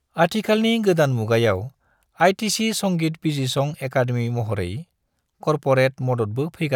आथिखालनि गोदान मुगायाव, आईटीसी संगीत बिजिरसं एकादेमी महरै, कर्परेट मददबो